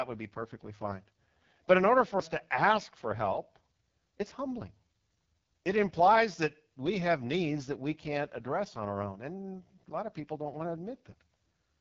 would be perfectly fine. But in order for us to ask for help, it's humbling. It implies that we have needs that we can't address on our own. And a lot of people don't want to admit that.